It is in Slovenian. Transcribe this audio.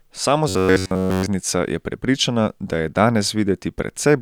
Samozavestna zvezdnica je prepričana, da je danes videti precej